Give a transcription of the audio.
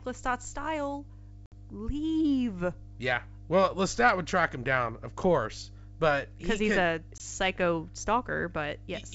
Lestat's style, leave. Yeah. Well, Lestat would track him down, of course, but because he he's could, a psycho stalker. But yes.